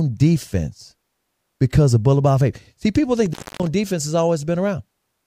defense because of Bullet Bob Hayes. See, people think defense has always been around.